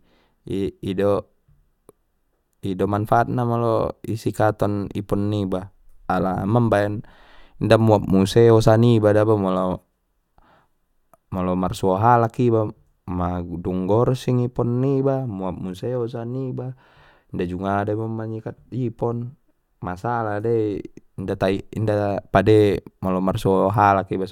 i-i do ido manfaatna molo isikatan ipon niba ala mambaen inda muap muse osa niba dabo molo molo marsuo halak iba ma-madung gorsing ipon niba muap muse osa niba inda jungada iba manyikat ipon masala mei inda tai-inda pade molo marsuo halak iba